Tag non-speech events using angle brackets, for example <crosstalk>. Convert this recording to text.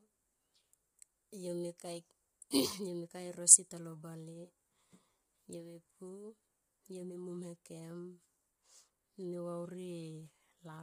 yo me kae <noise> yome kae rosi talo bale yome pu yo me momhekem yome vaurie